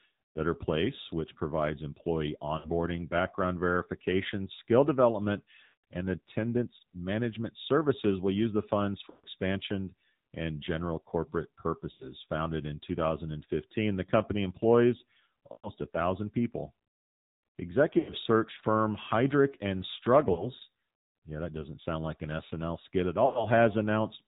BetterPlace, which provides employee onboarding, background verification, skill development, and attendance management services, will use the funds for expansion and general corporate purposes. Founded in 2015, the company employs almost a thousand people. Executive search firm Heidrick and Struggles yeah, that doesn't sound like an SNL skit at all. Has announced